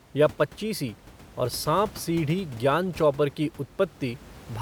या पचीसी और साँप सीढ़ी ज्ञान चौपर की उत्पत्ति